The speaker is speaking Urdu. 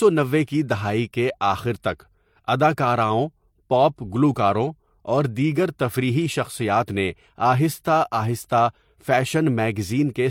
سو نوے کی دہائی کے آخر تک، اداکاراؤں، پاپ گلوکاروں، اور دیگر تفریحی شخصیات نے آہستہ آہستہ فیشن میگزین کے